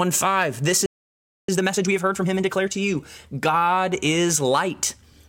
1 5. This is the message we have heard from him and declare to you God is light,